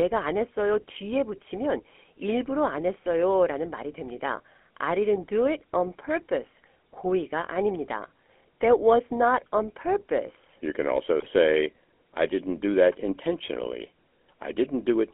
내가 안 했어요. 뒤에 붙이면 일부러 안 했어요. 라는 말이 됩니다. I didn't do it on purpose. 고의가 아닙니다. That was not on purpose. You can also say, I didn't do that intentionally. I didn't do it